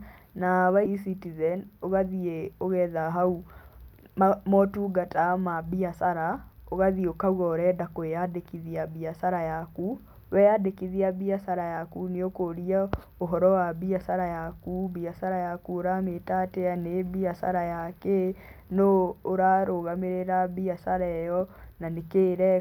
na waingĩra E-citizen, ũgathiĩ ũgetha hau motungata ma mbiacara ũgathiĩ ũkauga ũrenda kũĩandĩkithia mbiacara yaku. Weandĩkithia mbiacara yaku, nĩũkũrio ũhoro wa mbiacara yaku, mbiacara yaku ũramĩta atĩa, nĩ mbiacara yakĩ, nũ ũrarũgamĩrĩra mbiacara ĩyo na nĩkĩĩ